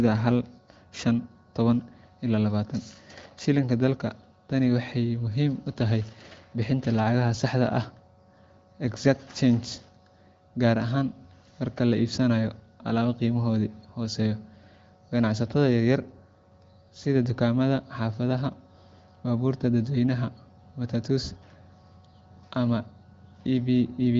hal, shan, toban ila labatan shilinka dalka. Tani waxay muhiim u tahay bixinta lacagaha saxda ah exact change, gaar ahaan marka la iibsanaayo alaabo qiimahoodu hooseeyo. Ganacsatada yaryar sida dukaamada xaafadaha, baabuurta dadweynaha matatus, ama